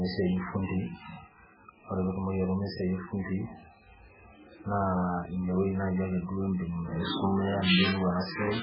esiai oo irfundii ore peetumoki oltungani esiai oo irfundii, naa ine weji duo naaji ake iso meya niyiolou enasiai